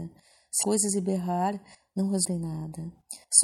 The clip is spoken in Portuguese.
Se coisas e berrar, não resulta em nada. Só